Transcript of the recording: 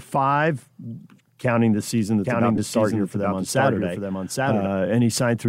five, counting the season that's about to start here for them on Saturday. Uh, and he signed through